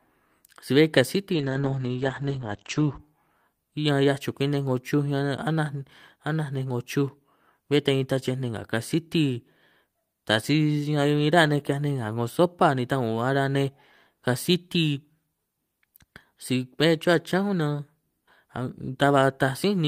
si bé kasiti nanunj ni ꞌhiaj nej nga chuj ñan ꞌhiaj chukwi ninj, ꞌngo chuj ñan anaj anaj ninj ꞌngo chuj bé ta bin tnachej ninj nga kasiti, ta si ñan bin ra nej kiꞌhiaj nej ꞌngo sopa, ni taun ara nej kasiti si bé chuhua chiñánj unj nan aꞌ ta ba taaj sí